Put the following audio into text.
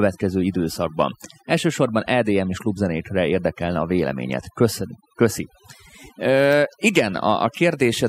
következő időszakban? Elsősorban EDM és klubzenékre érdekelne a véleményet. Köszöni. Köszi. Ö, igen, a, a kérdésed